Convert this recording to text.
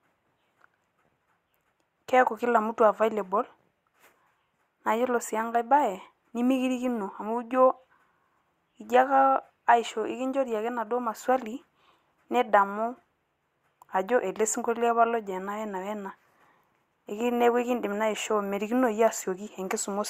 keeku kila myu available ,naa iyiolo sii enkae bae nemikirikino, amu ekinchori ake maswali nijo ele sinkolio apa ojo ena wena, neeku merikinoi asioki enkisuma